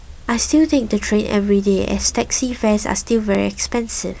I still take the train every day as taxi fares are still very expensive